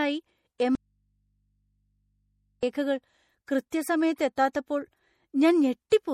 രേഖകൾ കൃത്യസമയത്ത് എത്താത്തപ്പോൾ ഞാൻ ഞെട്ടിപ്പോയി.